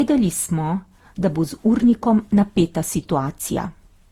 Vedeli smo, da bo z urnikom napeta situacija.